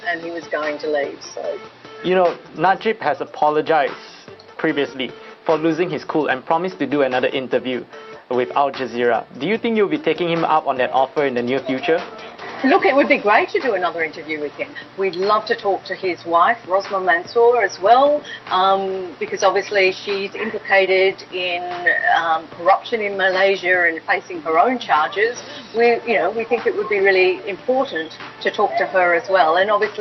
and he was going to leave. So, you know, Najib has apologized previously for losing his cool and promised to do another interview with Al Jazeera. Do you think you'll be taking him up on that offer in the near future? Look, it would be great to do another interview with him. We'd love to talk to his wife, Rosmah Mansor, as well, um, because obviously she's implicated in um, corruption in Malaysia and facing her own charges. We, you know, we think it would be really important to talk to her as well. And obviously,